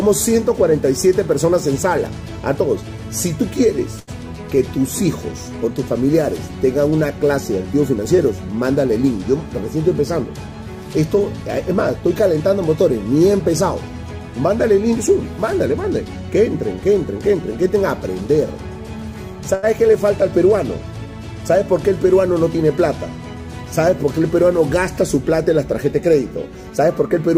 Somos 147 personas en sala, a todos. Si tú quieres que tus hijos o tus familiares tengan una clase de activos financieros, mándale el link. Yo me siento empezando. Esto, eh, es más, estoy calentando motores, ni he empezado. Mándale el link Zoom, mándale, mándale. Que entren, que entren, que entren, que entren a aprender. ¿Sabes qué le falta al peruano? ¿Sabes por qué el peruano no tiene plata? ¿Sabes por qué el peruano gasta su plata en las tarjetas de crédito? ¿Sabes por qué el